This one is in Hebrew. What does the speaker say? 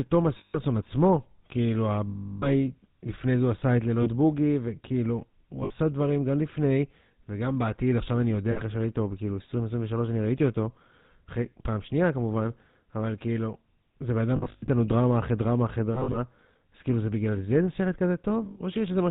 תומאס אנדרסון עצמו? כאילו, הבמאי, לפני זה הוא עשה את לילות בוגי, וכאילו, הוא עשה דברים גם לפני, וגם בעתיד, עכשיו אני יודע, אחרי שראיתי אותו, כאילו, 2023 אני ראיתי אותו, אחרי, פעם שנייה כמובן, אבל כאילו, זה בן אדם מפציץ לנו דרמה אחרי דרמה אחרי דרמה, אז כאילו זה בגלל זה זה סרט כזה טוב, או שיש איזה